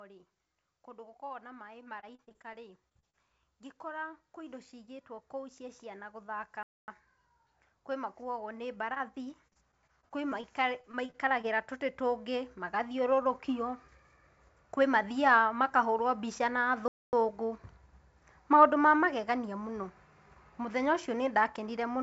rĩ, kũndũ gũkoragwo na maĩ maraitĩka rĩ, ngĩkora kwĩ indo ciigĩtwo kũu cia ciana gũthaka, kwĩ makuagwo nĩ mbarathi, kwĩ maika maikaragĩra tũtĩ tũngĩ magathiũrũrũkio, kwĩ mathiaga makahũrwo mbica na athũngũ, maũndũ ma magegania mũno, mũthenya ũcio nĩndakenire